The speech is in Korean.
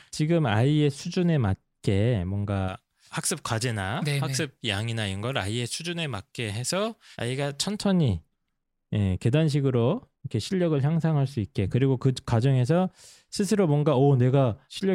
지금 아이의 수준에 맞게 뭔가 학습 과제나 네, 네 학습 양이나 이런 걸 아이의 수준에 맞게 해서 아이가 천천히 예, 계단식으로 이렇게 실력을 향상할 수 있게 그리고 그 과정에서 스스로 뭔가 오 내가 실력이